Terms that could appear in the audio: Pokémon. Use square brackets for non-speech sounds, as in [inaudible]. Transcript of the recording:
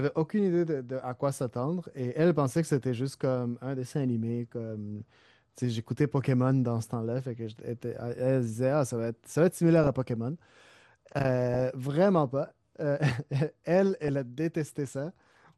avait aucune idée de, de à quoi s'attendre. Et elle pensait que c'était juste comme un dessin animé, comme... Tu sais, j'écoutais Pokémon dans ce temps-là, fait que j'étais- était- elle elle se disait, ah, ça va être, ça va être similaire à Pokémon. Euh, vraiment pas. Euh, [laughs] elle, elle a détesté ça.